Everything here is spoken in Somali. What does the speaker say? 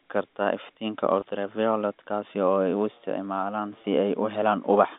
kartaa iftiinka ultraviolet, kaas oo ay u isticmaalaan si ay u helaan ubax.